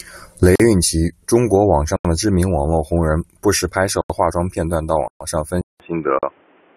雷韵祺，中国网上的知名网络红人，不时拍摄化妆片段到网上分享心得。